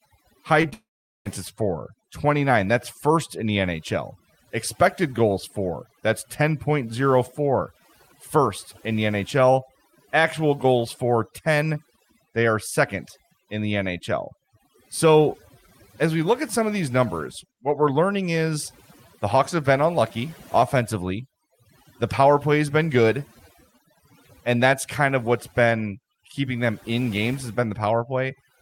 High chances for 29. That's first in the NHL. Expected goals for, that's 10.04, first in the NHL. Actual goals for, 10. They are second in the NHL. So, as we look at some of these numbers, what we're learning is the Hawks have been unlucky offensively. The power play has been good. And that's kind of what's been keeping them in games has been the power play.